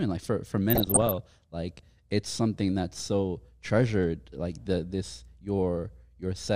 like for for men as well. Like it's something that's so treasured, like the this your your sex,